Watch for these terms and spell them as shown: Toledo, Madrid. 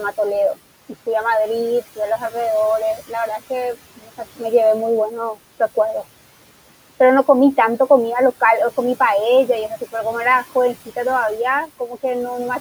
llama Toledo. Y fui a Madrid, fui a los alrededores. La verdad es que me, sa- me llevé muy buenos recuerdos. pero no comí tanto comida local, o comí paella y eso así, pero como era jovencita todavía, como que no, no me